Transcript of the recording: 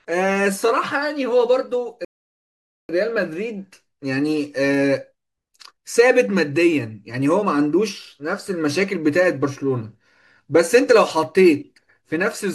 آه الصراحه يعني هو برضو ريال مدريد يعني آه ثابت ماديا يعني هو ما عندوش نفس المشاكل بتاعه برشلونه بس انت لو حطيت في نفس